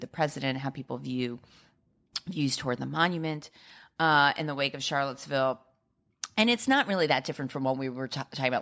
the president, how people view views toward the monument uh, in the wake of Charlottesville. And it's not really that different from what we were t- talking about